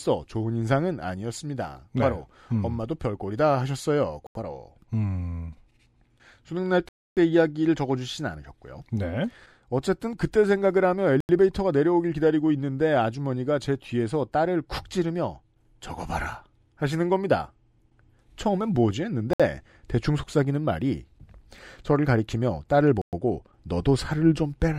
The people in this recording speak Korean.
있어 좋은 인상은 아니었습니다. 바로 네. 음. 엄마도 별꼴이다 하셨어요. 과로. 음. 수능 날 때 이야기를 적어주시진 않으셨고요. 네. 어쨌든 그때 생각을 하며 엘리베이터가 내려오길 기다리고 있는데 아주머니가 제 뒤에서 딸을 쿡 찌르며 적어봐라 하시는 겁니다. 처음엔 뭐지 했는데 대충 속삭이는 말이 저를 가리키며 딸을 보고 너도 살을 좀 빼라